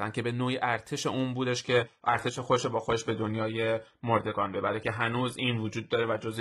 که به نوعی ارتش اون بودش که ارتش خوش با خودش به دنیای مردگان ببره که هنوز این وجود داره و جزو